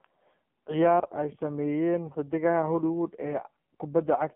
ciyaar ay sameeyeen xiddigaha Hollywood ee kubada cagta England